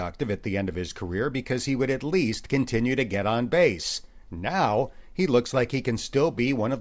productive at the end of his career because he would at least continue to get on base. Now, he looks like he can still be one of